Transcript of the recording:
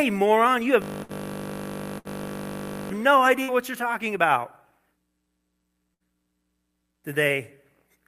moron, you have no idea what you're talking about? Did they